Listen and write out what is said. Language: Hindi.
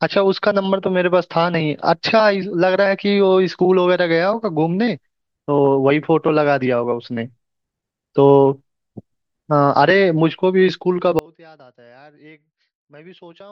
अच्छा उसका नंबर तो मेरे पास था नहीं अच्छा इस- लग रहा है कि वो स्कूल वगैरह गया होगा घूमने तो वही फोटो लगा दिया होगा उसने तो हाँ अरे मुझको भी स्कूल का बहुत